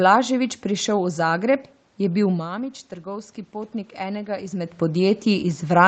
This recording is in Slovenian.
Blažević prišel v Zagreb, je bil Mamić trgovski potnik enega izmed podjetij iz